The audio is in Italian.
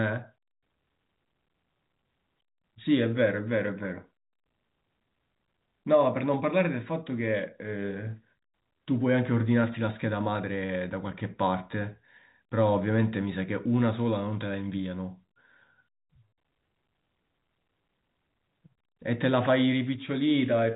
Eh? Sì, è vero, è vero, è vero. No, per non parlare del fatto che eh, tu puoi anche ordinarti la scheda madre da qualche parte, però ovviamente mi sa che una sola non te la inviano. E te la fai ripicciolita e